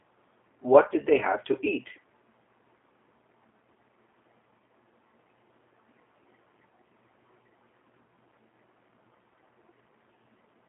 What did they have to eat?